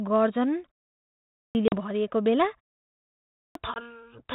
गर्जन बिजुलीले भरिएको बेला थरथर